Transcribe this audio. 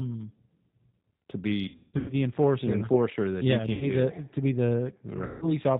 Hmm. To be to be the enforcer, the enforcer that yeah, to be, be, the to be the, right. police